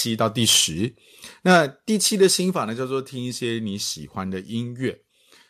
七到第十。那第七的心法呢，叫做听一些你喜欢的音乐，